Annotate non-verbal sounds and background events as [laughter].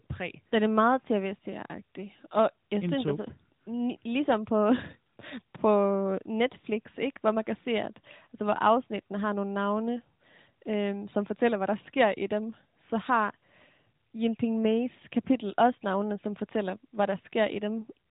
præg. Den er meget tv-serieagtig. Og jeg en synes soap. altså, ligesom på, [laughs] på Netflix, ikke, hvor man kan se, at altså, hvor afsnittene har nogle navne, øh, som fortæller, hvad der sker i dem, så har Jinping Mays kapitel også navnene, som fortæller, hvad der sker i dem.